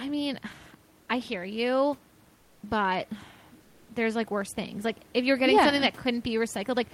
I mean, I hear you, but there's like worse things. Like if you're getting yeah. something that couldn't be recycled, like